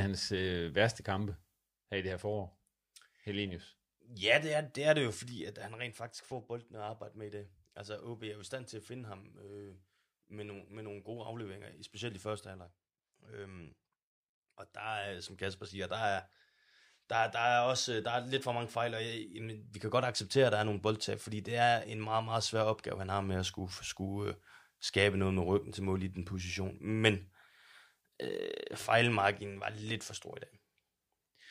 af hans øh, værste kampe her i det her forår, Helenius. Ja, det er, det er det jo, fordi at han rent faktisk får bolden at arbejde med i det. Altså, OB er jo i stand til at finde ham... Øh, med no, med nogle gode afleveringer, specielt i første halvleg. Øhm, og der er, som Kasper siger, der er, der, der er også der er lidt for mange fejl, og jeg, jamen, vi kan godt acceptere, at der er nogle boldtab, fordi det er en meget, meget svær opgave, han har med at skulle, skulle øh, skabe noget med ryggen til mål i den position. Men øh, fejlmarginen var lidt for stor i dag.